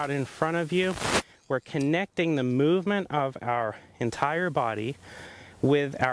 in front of you. We're connecting the movement of our entire body with our